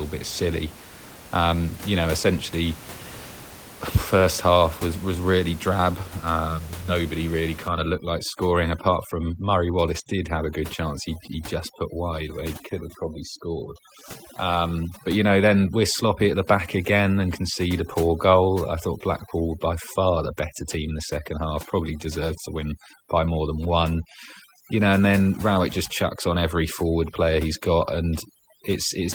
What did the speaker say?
bit silly. Um, you know, essentially first half was was really drab. Um, nobody really kind of looked like scoring, apart from Murray Wallace did have a good chance. He he just put wide where he could have probably scored. Um, but you know, then we're sloppy at the back again and concede a poor goal. I thought Blackpool were by far the better team in the second half, probably deserved to win by more than one. You know, and then Rowett just chucks on every forward player he's got and it's it's